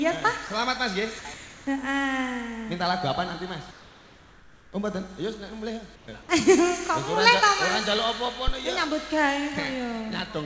ta? Selamat Mas nggih. Heeh. Minta lagu apa nanti Mas? Oh mboten. Eh. Ayo nek mleh. Kok mleh ta Mas? Ora njaluk apa-apa ya. Nyambut gawe kok ya. Nyadong